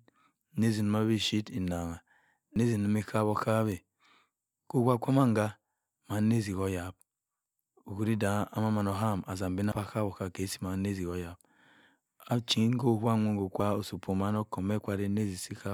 ere se ndo ma chip. erese ndo ma ekap-okap weh. ko okwuwa kamanga ma-erese ku kwan okwiri beh ama-mana okam. achin sa okwu wa wo kwe osopong amana okum ya kwa osopong amana okum ya kwa ase 'n rase kwa